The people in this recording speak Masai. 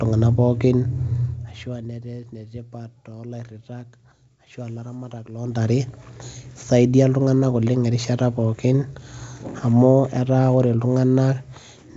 tooltunganak pookin, ashu aa netaa ene tipat toolairitaka shu aa ilaramataka loontare, isaidia iltunganak enkata pookin, amu etaa ore iltunganak